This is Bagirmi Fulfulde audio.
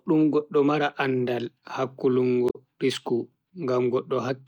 Boduum goddo mara andaal hakkulungo risku, ngam goddo